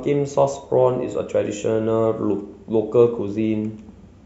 Sauce Prawns is a traditional local cuisine